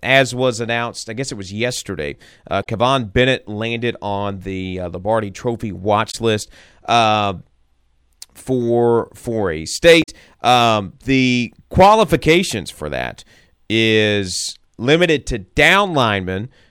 as was announced, I guess it was yesterday, uh, Kivon Bennett landed on the uh, Lombardi Trophy watch list. Uh, for for a state. Um, the qualifications for that is limited to down linemen